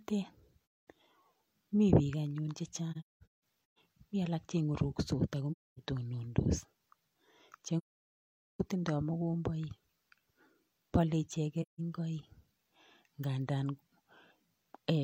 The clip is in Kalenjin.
mi biik anyun chechang', mi alak cheing'uruksot akomi chetonondos. kotindoi mokomboik, bale icheek keringoik nga ndaan